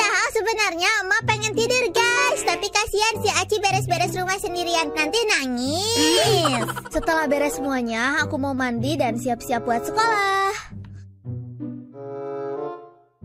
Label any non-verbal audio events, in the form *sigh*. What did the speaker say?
Padahal sebenarnya emak pengen tidur guys Tapi kasihan si Aci beres-beres rumah sendirian Nanti nangis *laughs* Setelah beres semuanya aku mau mandi dan siap-siap buat sekolah